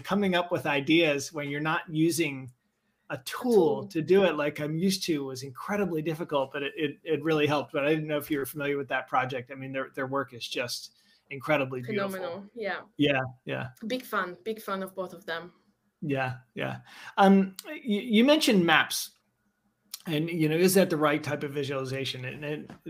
coming up with ideas when you're not using a tool, to do it like I'm used to was incredibly difficult, but it, it, it, really helped. But I didn't know if you were familiar with that project. I mean, their, their work is just incredibly phenomenal. Beautiful. Yeah. Yeah. Yeah. Big fun, big fun of both of them. Yeah. Yeah. Um, you, you mentioned maps and, you know, is that the right type of visualization? And, and